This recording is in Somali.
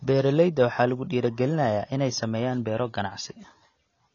Beeralayda waxaa lagu dhiirigelinayaa inay sameeyaan beero ganacsi.